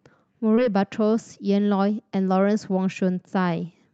Murray Buttrose Ian Loy and Lawrence Wong Shyun Tsai